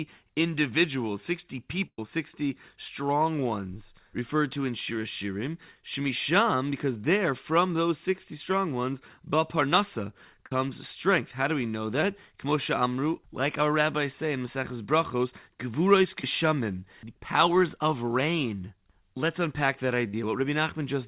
individuals, 60 people, 60 strong ones, referred to in Shir Shirim. Shemisham, because there, from those 60 strong ones, Baparnasa comes strength. How do we know that? Kmosha Amru, like our rabbis say in Maseches Brachos, Gvurois Geshamim, the powers of rain. Let's unpack that idea. What Rabbi Nachman just